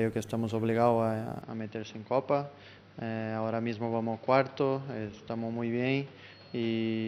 que estamos obligados a, meterse en Copa. Eh, ahora mismo vamos cuarto, estamos muy bien y